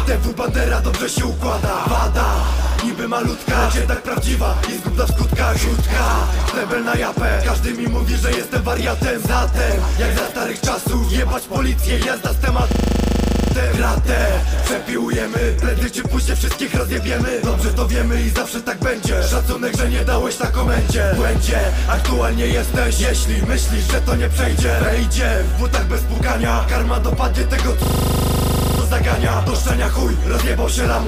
ZTW e Bandera dobrze się układa Wada niby malutka Cię tak prawdziwa i zgubna w skutkach Krótka, plebel na japę Każdy mi mówi, że jestem wariatem Zatem, jak za starych czasów Jebać policję, jazda z tematem Ratę, przepiłujemy Prędzej czy później wszystkich rozjebiemy Dobrze to wiemy i zawsze tak będzie Szacunek, że nie dałeś na komendzie Błędzie, aktualnie jesteś Jeśli myślisz, że to nie przejdzie Wejdzie w butach bez pukania Karma dopadnie tego, co zagania Do chuj, rozjebał się lamus